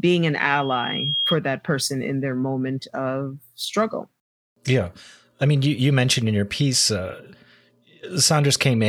being an ally for that person in their moment of struggle. Yeah. I mean, you, you mentioned in your piece, uh, Saunders came